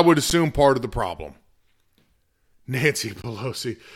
would assume, part of the problem. Nancy Pelosi.